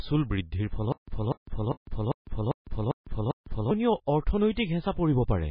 মাচুল বৃদ্ধিৰ ফলত অপ্ৰয়োজনীয় অৰ্থনৈতিক হেঁচা পৰিব পাৰে।